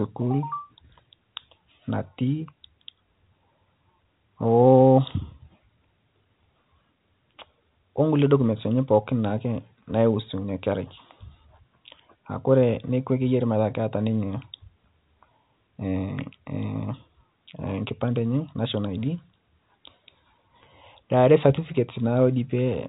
esukuul natii oo onkulie documents enyene pooki naihusuu inia kerai akore nekwe keyari metaa keata ninye nkipande enye National Id , naare certicates naa loidipie